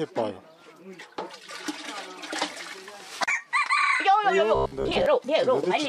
ี่ปล่อย hiểu hiểu hiểu hiểu